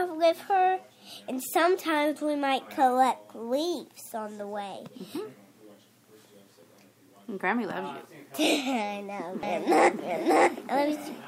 with her, and sometimes we might collect leaves on the way. Mm -hmm. Grammy loves you. I know, Grandma. I love you too.